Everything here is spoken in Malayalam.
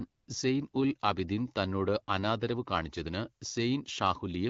സെയ്ൻ ഉൽ അബിദിൻ തന്നോട് അനാദരവ് കാണിച്ചതിന് സെയ്ൻ ഷാഹ്വല്ലിയെ